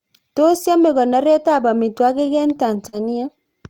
Tos yame konoret ab amitwogik eng Tansania